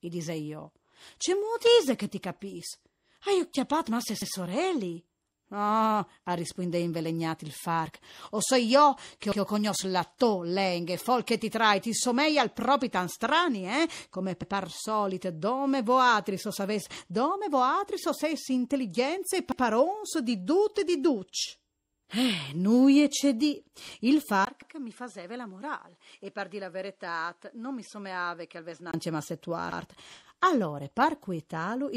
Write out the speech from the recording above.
gli disse io. Ce muotise che ti capis? Hai occhiapat ma se sorelli? Ah, a rispondé invelegnato il Farc. O so io che ho cognos lattò, e fol che ti trai, ti somei al propitan strani, eh? Come par solite, dome voatri so saves, dome voatri so ses intelligenze e parons di dut di duc. Eh, nui e cedì. Il Farc mi faseve la moral, e par di la verità, non mi someave che al vesnance massetuart. Allora, parquetalo, i